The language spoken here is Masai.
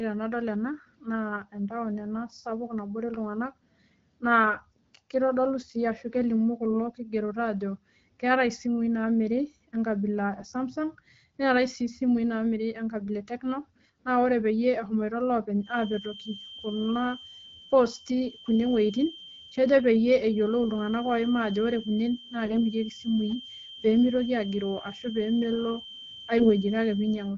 tenadol ena naa entaon ena sapuk nabore iltung'anak naa kitodolu sii ashu kelimu kulo kigerot aajo keetae isimui naamiri enkabila e Samsung, neetae sii isimui naamiri enkabila e Tecno, naa ore peyie eshomoito iloopeny aapetoki kuna posti kunewueitin, kejo peyie eyiolou iltung'anak ooim ajo ore kunen naa kemirieki isimui peemitoki agiroo ashu peemelo ai wueji kake piinyang'u